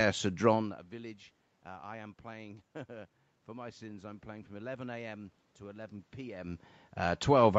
Aubeterre-sur-Dronne village, uh, I am playing, for my sins, I'm playing from 11 a.m. to 11 p.m. Uh, 12